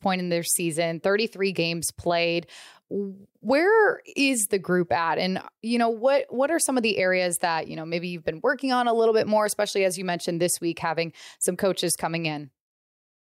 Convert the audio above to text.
point in their season 33 games played. Where is the group at? And, you know, what what are some of the areas that, you know, maybe you've been working on a little bit more, especially as you mentioned this week, having some coaches coming in?